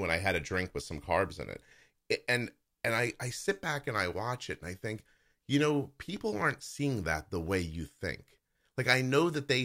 when i had a drink with some carbs in it, it and and i i sit back and i watch it and i think you know people aren't seeing that the way you think like I know that they